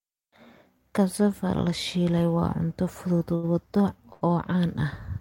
Cassava la shiilay waa cunto fudud waddo oo caan ah.